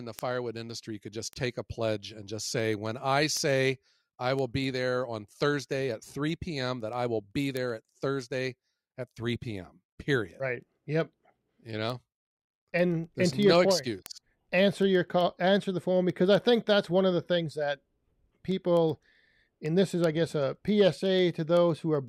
the firewood industry could just take a pledge and just say when I say I will be there on Thursday at 3 p.m. that I will be there at Thursday at 3 p.m. period. Right. Yep. You know? And There's and to no your point, excuse. Answer your call. Answer the phone because I think that's one of the things that people. And this is, I guess, a PSA to those who are